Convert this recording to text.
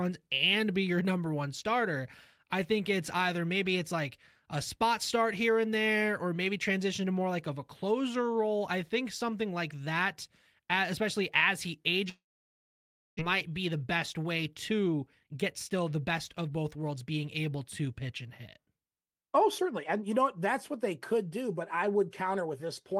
runs and be your number one starter. I think it's either maybe it's like, a spot start here and there, or maybe transition to more like of a closer role. I think something like that, especially as he ages, might be the best way to get still the best of both worlds, being able to pitch and hit. Oh, certainly. And you know, that's what they could do, but I would counter with this point